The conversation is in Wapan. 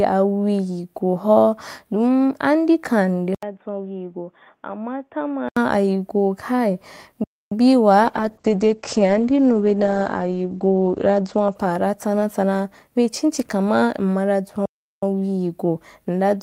awi yi go hoa, don andikam ndi na dzwanwi yigo, amma tama ayigo hai, bii waa adede khen’a n dinu be dan ayigo ra dzwanpa ra tsana tsanaa, vini chim chikamma m ma ra dzwan wi yigo nda